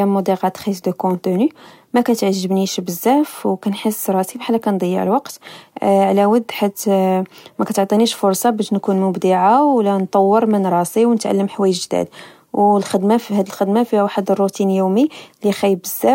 moderatrice de contenu، ما كتعجبنيش بزاف، وكنحس راسي بحلا كنضيع الوقت على ود حيت مكتعطينيش فرصة باش نكون مبدعة ولا نطور من راسي ونتعلم حوايج جداد، و الخدمة في هاد الخدمة فيها واحر الروتين يومي لخايب بزاف